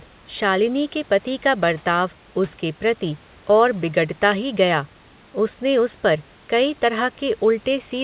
शालिनी के पति का बर्ताव, उसके प्रति, और बिगडता ही गया, उसने उसपर, कई तरह के उल्टे सीधे